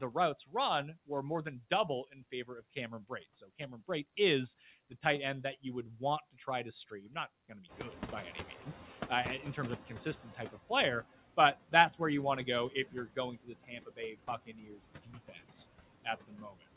routes run were more than double in favor of Cameron Brate. So Cameron Brate is the tight end that you would want to try to stream. Not going to be good by any means uh, in terms of a consistent type of player, but that's where you want to go if you're going to the Tampa Bay Buccaneers defense at the moment.